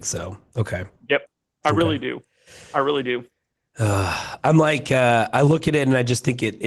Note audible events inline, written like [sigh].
so? Okay. Yep. I okay. really do. I really do. Uh, [sighs] I'm like, uh, I look at it and I just think it,